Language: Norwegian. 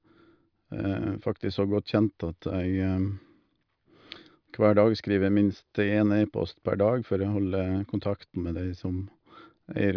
Faktisk så godt kjent at jeg hver dag skriver jeg minst én e-post per dag for å holde kontakten med de som er i